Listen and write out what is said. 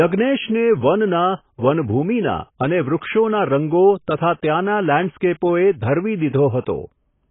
યજ્ઞેશને વનના, વનભૂમિના અને વૃક્ષોના રંગો, તથા ત્યાંના લૅન્ડસ્કેપોએ ધરવી દીધો હતો.